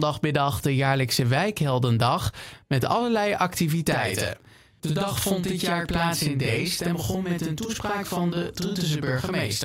Darzondagmiddag de jaarlijkse Wijkheldendag met allerlei activiteiten. De dag vond dit jaar plaats in Deest en begon met een toespraak van de Trutense burgemeester.